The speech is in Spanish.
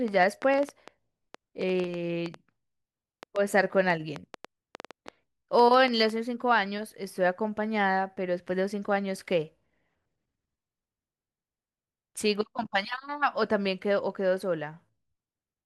y ya después eh, voy estar con alguien. O en los cinco años estoy acompañada, pero después de los cinco años, ¿qué? ¿Sigo acompañada o también quedo, o quedo sola?